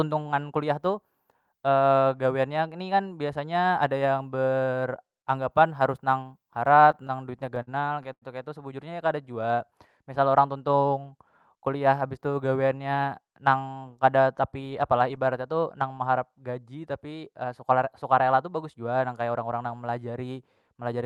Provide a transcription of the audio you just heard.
tuntungan kuliah tu gawiannya ini kan biasanya ada yang beranggapan harus nang harat nang duitnya ganal ketu- ketu sebujurnya ya kada jua misal orang tuntung kuliah habis tu gawiannya nang kada tapi ibaratnya tu nang mengharap gaji tapi sukar- sukarela tu bagus jua nang kaya urang- urang nang melajari- melajari